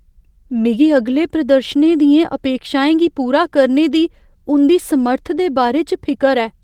मिगी अगले प्रदर्शनें दियें अपेक्षाएं गी पूरा करने दी उं'दी समर्थ दे बारे च फिकर ऐ।